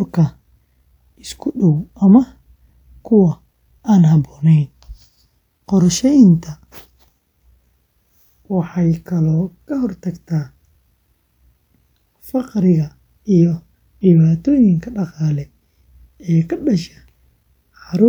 uurka iskuudaw ama kuwa aan habonen qorsheytan waxa kale aye ka hortaagta faqriiga iyo diwaatoyinka daqaale ee kale ee kadaasha carur